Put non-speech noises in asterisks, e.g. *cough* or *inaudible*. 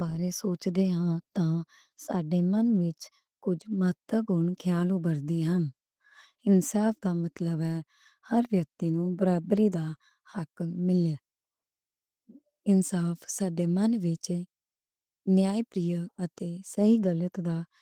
بارے سوچ دے، اتے ساڈے من وچ کجھ مہتو گن گلاں آؤندیاں نیں۔ انصاف دا مطلب ہے ہر ویکتی نوں برابری دا حق ملے۔ *hesitation* انصاف ساڈے من وچ صحیح غلط دا